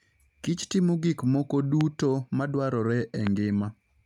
kich timo gik moko duto madwarore e ngima.